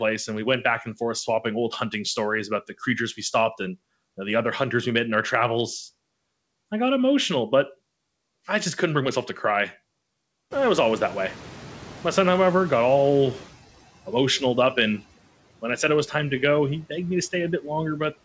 and we went back and forth swapping old hunting stories about the creatures we stopped and you know, the other hunters we met in our travels. I got emotional, but I just couldn't bring myself to cry. I was always that way. My son, however, got all emotional,ed up, and when I said it was time to go, he begged me to stay a bit longer, but